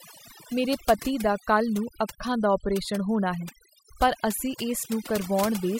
ਮੇਰੇ ਪਤੀ ਦਾ ਕੱਲ੍ਹ ਨੂੰ ਅੱਖਾਂ ਦਾ ਅਪਰੇਸ਼ਨ ਹੋਣਾ ਹੈ ਪਰ ਅਸੀਂ ਇਸ ਨੂੰ ਕਰਵਾਉਣ ਦੇ